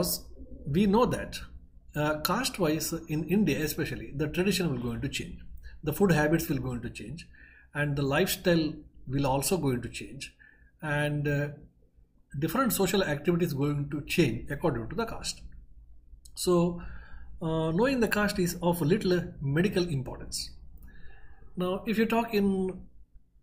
we know that uh, caste wise in India especially the tradition will go into change the food habits will go into change and the lifestyle will also go into change and uh, different social activities going to change according to the caste so uh, knowing the caste is of little medical importance now if you talk in